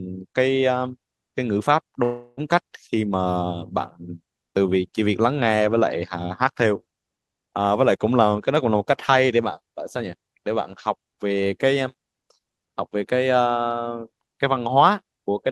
cái ờ, cái ngữ pháp đúng cách khi mà bạn từ việc chỉ việc lắng nghe với lại hà- hát theo Ờ, với lại cũng là cái đó cũng là một cách hay để bạn gọi sao nhỉ để bạn học về cái học về cái ờ, cái văn hóa của cái